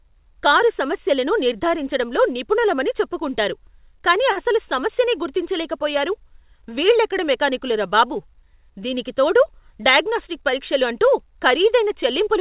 Car సమస్యలను నిర్ధారించడంలో నిపుణులమని చెప్పుకుంటారు, కానీ అసలు సమస్యనే గుర్తించలేక పోయారు, వీళ్ళెక్కడ మెకానిక్కులురా బాబు! దీనికి తోడు 'డయాగ్నొస్టిక్ పరీక్షలు' అంటూ ఖరీదైన చెల్లింపులు